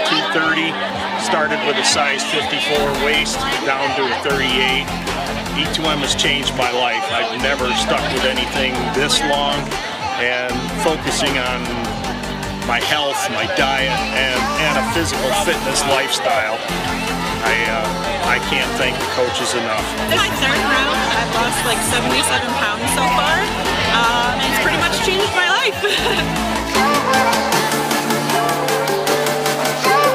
230. Started with a size 54 waist, down to a 38. E2M has changed my life. I've never stuck with anything this long, and focusing on my health, my diet, and, and a physical fitness lifestyle. I uh, I can't thank the coaches enough. This my third round. I've lost like 77 pounds so far. Um, and it's pretty much changed my life.